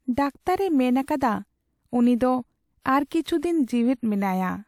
ᱫᱟᱠᱛᱟᱨᱼᱮ ᱢᱮᱱ ᱟᱠᱟᱫᱟ ᱩᱱᱤ ᱫᱚ ᱟᱨ ᱠᱤᱪᱷᱩ ᱫᱤᱱ ᱡᱤᱣᱮᱫ ᱢᱮᱱᱟᱭᱟ ᱾